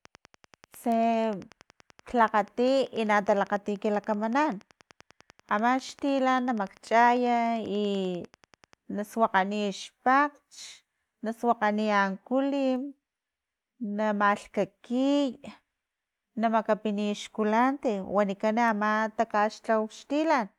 tse klakgati i na talakgati ki lakamanan ama xtilan na makchay i na suakganiy xpakglhch na suakganiy ankilim na malhkakiy na makapiniy xkulanti wanikan ama takaxlhaw xtilan